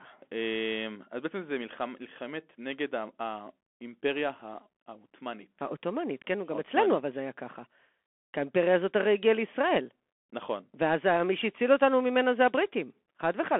אמ, אז בעצם זה מלחמת נגד האימפריה העות'מאנית. העות'מאנית, כן, גם אצלנו, אבל זה היה ככה. כי האימפריה הזאת הרי הגיעה לישראל. נכון. ואז מי שהציל אותנו ממנה זה הבריטים, חד וחלק.